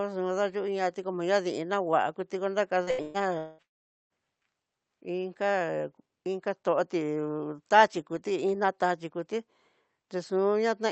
koxu dayuñati komo dayii nangua, kuti konraka denná inka, inka toti taxhi ku ti iná taxhi kuti xhexuniá ta